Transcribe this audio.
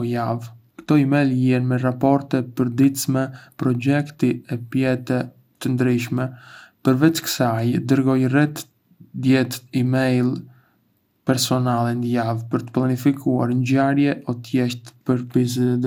javë. ktò email lien me raporte, përditësime projekti e pyetje të ndryshme. Përveç kësaj, dërgoj rreth dhjet email personale ndë javë për të planifikuar ngjarje o thjesht për të biseduar.